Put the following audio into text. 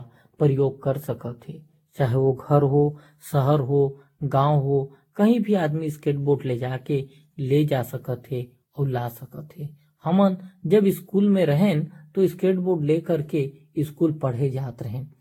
उपयोग कर सकत है। चाहे वो घर हो गांव हो कही भी आदमी स्केट बोर्ड ले जा सकत है। हमन स्कूल में रहें तो स्केट बोर्ड ले के जात रहें।